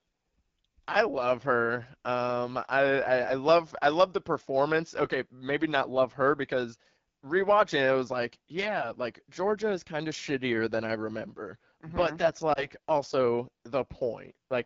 I love her. Um, I, I, I love I love the performance. Okay, maybe not love her because rewatching it, it was like, yeah, like Georgia is kind of shittier than I remember. Mm-hmm. But uh-huh. that's like also the point. Like